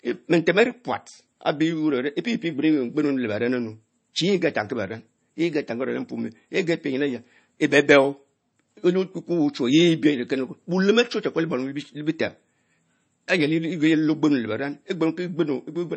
Benten berie puat abey enyuyurr le beren, epie pie egbereye gbenu leberen chie yea geh tankie beren. lenphamch yes yes pie neyin ang ebebchoo, lekukleme olluwe yes bee ance ekenekwo, wuten achue che koelo bom le-betean eyele Ogbenu le beren, egbenkigbeno